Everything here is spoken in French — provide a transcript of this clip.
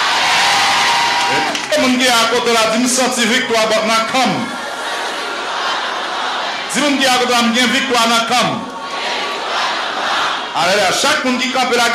Aleloya Koumye moun ki akote la di moun santi vit pwa Bok nan kamou Di moun ki akot ram genvi kwa nan kam Genvi kwa nan kam Alele a chak moun ki kam pe la